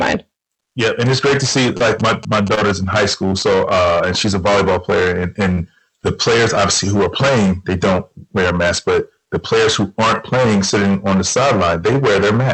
mind yeah and it's great to see like my, my daughter's in high school so uh and she's a volleyball player and and the players obviously who are playing they don't wear a mask but the players who aren't playing sitting on the sideline they wear their mask